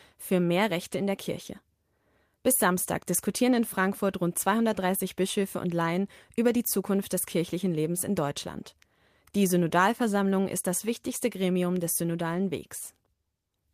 für mehr Rechte in der Kirche. Bis Samstag diskutieren in Frankfurt rund 230 Bischöfe und Laien über die Zukunft des kirchlichen Lebens in Deutschland. Die Synodalversammlung ist das wichtigste Gremium des synodalen Wegs.